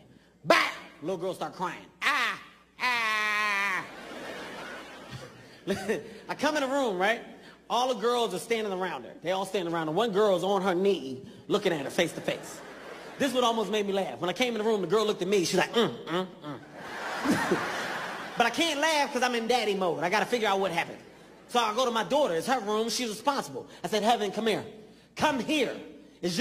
Bang! Little girl start crying. Ah! Ah! I come in the room, right? All the girls are standing around her. They all standing around her. One girl's on her knee looking at her face to face. This would almost made me laugh. When I came in the room, the girl looked at me. She's like, mm, mm, mm. but I can't laugh because I'm in daddy mode. I got to figure out what happened. So I go to my daughter. It's her room. She's responsible. I said, Heaven, come here. Come here. It's